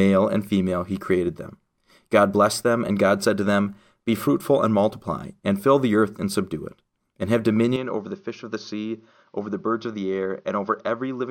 Male and female, he created them. God blessed them, and God said to them, Be fruitful and multiply, and fill the earth and subdue it, and have dominion over the fish of the sea, over the birds of the air, and over every living